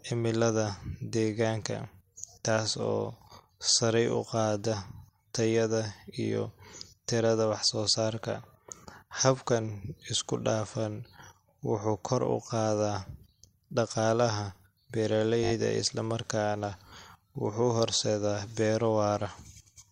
cimilada deegaanka, taas oo sare u qaadda tayada iyo tirada wax-soosaarka. Habkan isku-dhafan wuxuu kor u qaadaa dhaqaalaha beeraleyda isla markaana wuxuu horseedaa beero waara.